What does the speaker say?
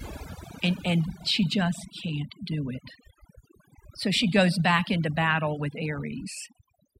And, and she just can't do it. So she goes back into battle with Ares